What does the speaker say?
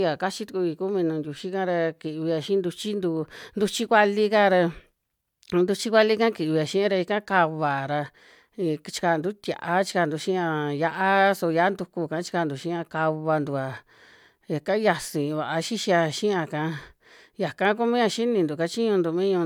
kachi tukui kuu minu ntiuxi'ka ra kivia xii ntuchi ntúu, ntuchi kuali'ka ra. ntuchi kuali'ka kivia xii ra ika kavaa ra yi chiantu tia'a, chikantu xiia an yia'a, su yia'a ntuku'ka chikantu xia kavantu'a yaka yiasi vaa xixia xia'ka, yaka ku mia xinintu kachiñuntu mi